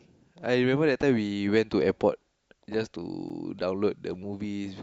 I remember that time we went to airport just to download the movies